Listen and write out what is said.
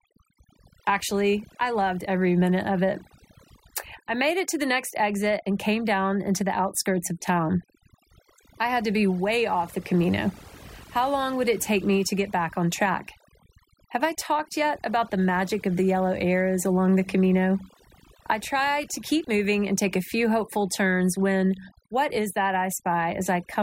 Actually, I loved every minute of it. I made it to the next exit and came down into the outskirts of town. I had to be way off the Camino. How long would it take me to get back on track? Have I talked yet about the magic of the yellow arrows along the Camino? I try to keep moving and take a few hopeful turns when, what is that I spy as I come